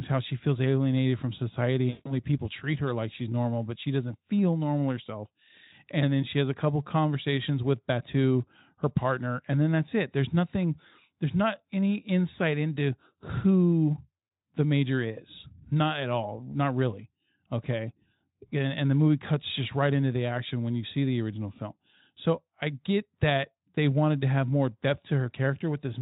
how she feels alienated from society, only people treat her like she's normal, but she doesn't feel normal herself. And then she has a couple conversations with Batou, her partner, and then that's it. There's nothing, there's not any insight into who the major is. Not at all. Not really. Okay. And, and the movie cuts just right into the action when you see the original film. So I get that they wanted to have more depth to her character with this